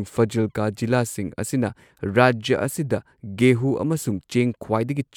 ꯐꯥꯖꯤꯜꯀꯥ ꯖꯤꯂꯥꯁꯤꯡ ꯑꯁꯤꯅ ꯔꯥꯖ꯭ꯌꯥ ꯑꯁꯤꯗ ꯒꯦꯍꯨ ꯑꯃꯁꯨꯡ ꯆꯦꯡ ꯈ꯭ꯋꯥꯏꯗꯒꯤ